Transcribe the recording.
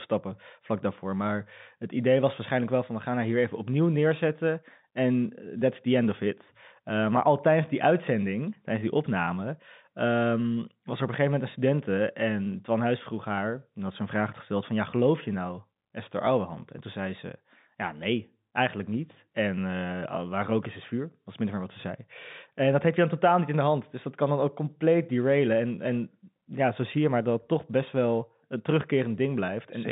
opstappen vlak daarvoor. Maar het idee was waarschijnlijk wel van, we gaan haar hier even opnieuw neerzetten. En eh, that's the end of it. Eh, maar al tijdens die uitzending, tijdens die opname, ehm, was er op een gegeven moment een studente. En Twan Huis vroeg haar, en dat ze een vraag gesteld van, ja, geloof je nou Esther Ouwehand? En toen zei ze, ja, nee, eigenlijk niet. En uh, waar rook is, het vuur. was minder of meer wat ze zei. En dat heb je dan totaal niet in de hand. Dus dat kan dan ook compleet derailen. En, en ja, zo zie je maar dat toch best wel een terugkerend ding blijft. En